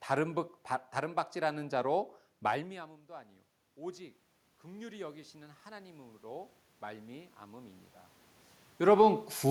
다른 박 다른 박질하는 자로 말미암음도 아니요 오직 극률이 여기시는 하나님으로 말미암음이니라. 여러분